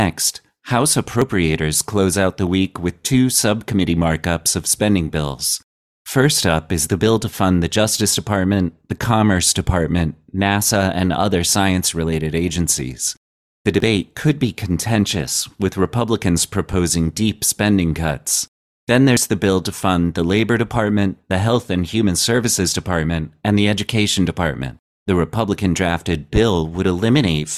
Next, House appropriators close out the week with two subcommittee markups of spending bills. First up is the bill to fund the Justice Department, the Commerce Department, NASA, and other science related agencies. The debate could be contentious, with Republicans proposing deep spending cuts. Then there's the bill to fund the Labor Department, the Health and Human Services Department, and the Education Department. The Republican drafted bill would eliminate